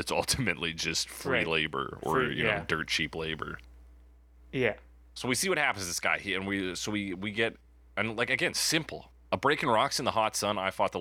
it's ultimately just free right. labor or free, you know dirt cheap labor. Yeah. So we see what happens to this guy, he, and we so we we get and like again simple. A breaking rocks in the hot sun. I fought the